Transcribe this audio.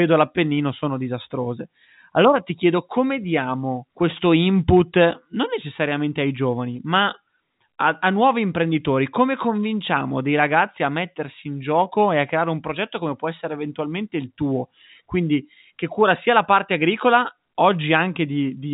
vedo l'Appennino, sono disastrose. Allora ti chiedo come diamo questo input, non necessariamente ai giovani, ma a, a nuovi imprenditori, come convinciamo dei ragazzi a mettersi in gioco e a creare un progetto come può essere eventualmente il tuo, quindi che cura sia la parte agricola oggi anche di, di